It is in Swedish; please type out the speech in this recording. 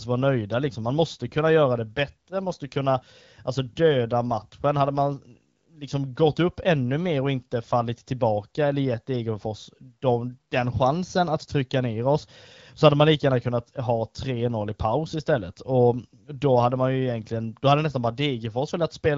var nöjda liksom. Man måste kunna göra det bättre, måste kunna alltså, döda matchen. Hade man liksom gått upp ännu mer och inte fallit tillbaka eller gett Degerfors de, den chansen att trycka ner oss så hade man lika gärna kunnat ha 3-0 i paus istället. Och då hade man ju egentligen, då hade nästan bara Degerfors velat spela